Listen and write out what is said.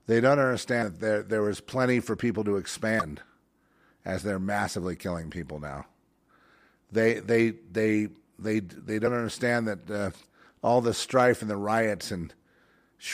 They don't understand that there, there was plenty for people to expand as they're massively killing people now. They, they, they, they, they don't understand that uh, all the strife and the riots in